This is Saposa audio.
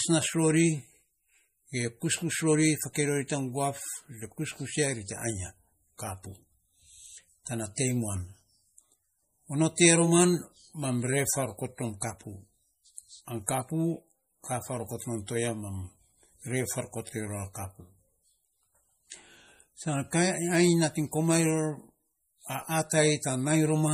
Nasnas rori ge kuskus rori ge fakei rori tan guaf, ri kuskus ri ainy ya. Kapu tana tei muan. Onot ti ya roman, mam rev farogot rom kapu. An kapu ka farogot to ya man rev farogot rom kapu. San kainy ainy tan